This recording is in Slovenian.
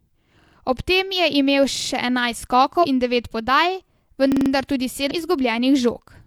Ob tem je imel še enajst skokov in devet podaj, vendar tudi sedem izgubljenih žog.